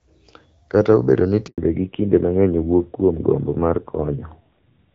Kata obedo ni timbegi kinde mang’eny wuok kuom gombo mar konyo,